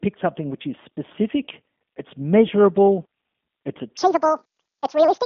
pick something which is specific it's measurable, it's achievable, it's realistic,